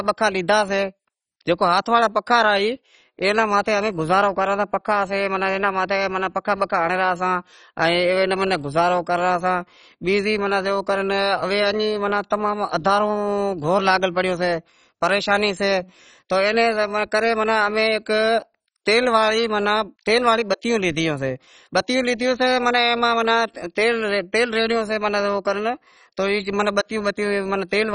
بکھا لیدہا سے جیکو ہاتھ واڑا پنکھا رہا ای ایناں ماتھے ہمیں گزارو کراں ساں پنکھاں سیں ماناں ایناں ماتھے پنکھا بنکھا ہنڑے رہاساں ایوے نمونے گزارو کراں ساں بیزی ماناں زیوو کر ایوی ماناں تمام اندھاروں گھور لاگل پڑیو سے پریشانی سے تو اینے کرے امیں ہیک تیل واڑیوں بتیوں لیدہیوں سیں، بتیوں لیدہیوں سیں ماناں ایما ماناںتیل ریڑہیوں سیں ماناں بتیوں بتیوں تیل